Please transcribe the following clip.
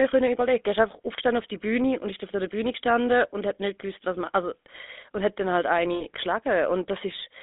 mehr können überlegen. Er ist einfach aufgestanden auf die Bühne und ist auf der Bühne gestanden und hat nicht gewusst, was man, also und hat dann halt eine geschlagen und das ist